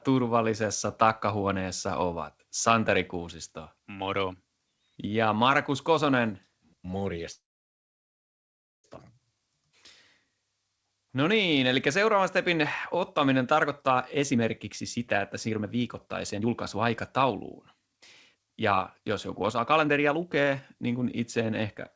turvallisessa takkahuoneessa ovat Santeri Kuusisto. Moro. Ja Markus Kosonen. Morjesta. No niin, eli seuraavan stepin ottaminen tarkoittaa esimerkiksi sitä, että siirrymme viikoittaiseen julkaisuaikatauluun. Ja jos joku osaa kalenteria lukee, niin kuin itse en ehkä